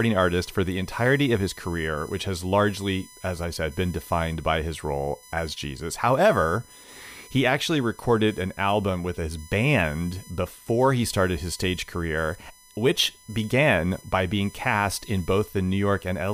artist for the entirety of his career, which has largely, as I said, been defined by his role as Jesus. However, he actually recorded an album with his band before he started his stage career, which began by being cast in both the New York and LA